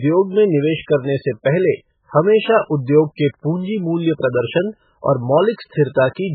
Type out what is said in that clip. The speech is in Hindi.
उद्योग में निवेश करने से पहले हमेशा उद्योग के पूँजी मूल्य प्रदर्शन और मौलिक स्थिरता की